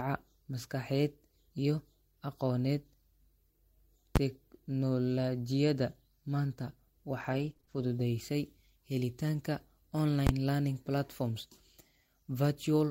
maskaxeed iyo aqooneed. Teknoolajiyada maanta waxay fududeysay helitaanka online learning platforms, virtual.